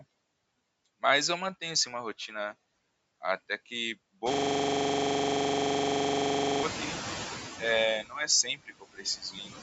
Mas eu mantenho assim uma rotina até que boa que é, não é sempre que eu preciso ir em um